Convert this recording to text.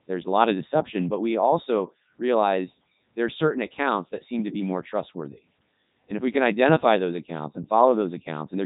there's a lot of deception but we also realize there's certain accounts that seem to be more trustworthy and if we can identify those accounts and follow those accounts, and they're